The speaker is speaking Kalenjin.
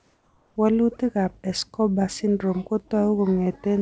Wolutik ap Escobar syndrome kotogu kongeten